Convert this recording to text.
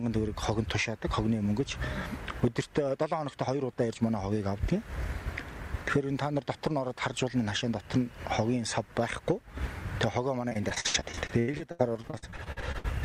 мянган төгрөг хогн тушаадаг хогны мөнгөж өдөртөө 7 хоногт 2 удаа ирж манай хогийг авдгийг. Тэгэхээр энэ та нар дотор нь ороод харж болно хашийн дотор нь хогийн сав байхгүй. Тэгээ хогоо манай энд асгачаад ит. Тэгээ хилээд ахаар урдаас